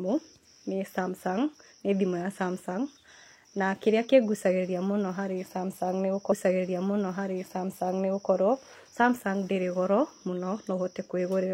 nĩ Samsung, nĩ thimũ ya Samsung. Na kĩrĩa kĩngũcagĩrĩria mũno harĩ Samsung nĩgũkorwo Samsung ndĩrĩ goro mũno no hote kwĩgũrĩra.